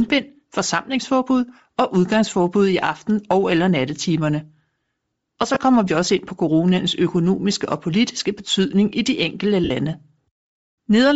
mundbind, forsamlingsforbud og udgangsforbud i aften- og eller nattetimerne. Og så kommer vi også ind på coronaens økonomiske og politiske betydning i de enkelte lande. Nederlandene